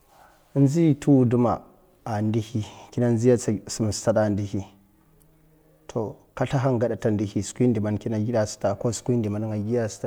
in nzi nga tiwuduma a ndihi kina nziya san stad a’ ndihi to ka sliha gedeta skwi indi man kina giya a’